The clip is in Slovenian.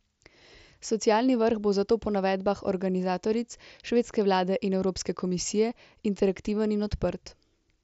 Socialni vrh bo zato po navedbah organizatoric, švedske vlade in Evropske komisije, interaktiven in odprt.